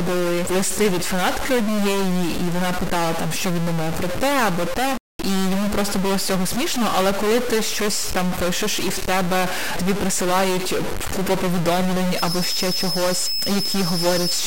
приходили листи від фанатки однієї, і вона питала там, що він думає про те або те. І йому просто було з цього смішно, але коли ти щось там пишеш, і в тебе тобі присилають купа повідомлень або ще чогось, які говорять, що